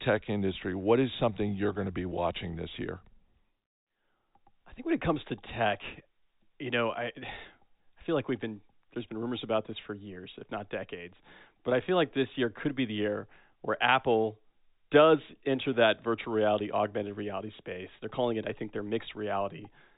tech industry, what is something you're going to be watching this year? think when it comes to tech, you know, I I feel like we've been there's been rumors about this for years, if not decades. But I feel like this year could be the year where Apple does enter that virtual reality, augmented reality space. They're calling it, I think, their mixed reality